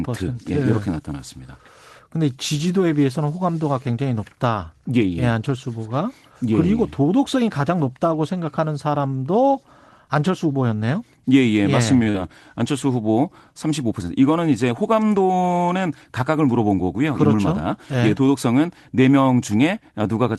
32%. 예, 이렇게 나타났습니다. 근데 지지도에 비해서는 호감도가 굉장히 높다. 예, 예. 예 안철수 후보가 예, 그리고 도덕성이 가장 높다고 생각하는 사람도 안철수 후보였네요. 예, 예, 예, 맞습니다. 안철수 후보 35%. 이거는 이제 호감도는 각각을 물어본 거고요. 그렇죠. 인물마다. 예. 예 도덕성은 4명 중에 아, 누가 가장